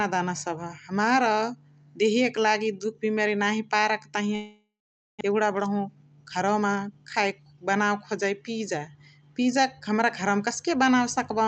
खानादाना सभ हमरा देहिया क लागि बिमारिया नाही पार के तहिया यगुणा बणहु घरौमा खाइ के बनावे खोजइ पिज्जा । पिज्जा के हमरा घरौ कस्के बनाउ के सकबहु